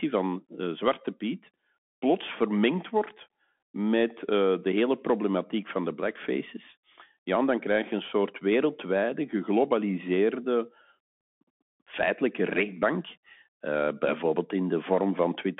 van eh, Zwarte Piet plots vermengd wordt met eh, de hele problematiek van de blackfaces ja, dan krijg je een soort wereldwijde, geglobaliseerde, feitelijke rechtbank. Eh, bijvoorbeeld in de vorm van Twitter